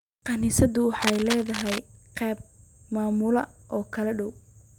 Kaniisaddu waxay leedahay qaab maamul oo kala duwan.